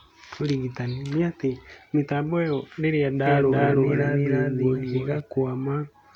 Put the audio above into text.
ũrigitani, nĩ atĩ mĩtambi ĩyo rĩrĩa ndarwara nĩ ĩrathiĩ ũguo ĩgakwama,